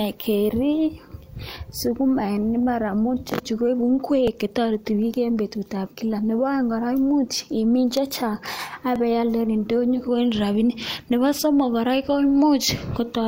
keriip sukumek eng imbaar amuun ichechu koeku ingwek che toreti biik eng betutab kila. Nebo aeng kora, imuch imin chechang ak ipialde eng indonyo kokonin rapinik, nebo somok kora, ko imuch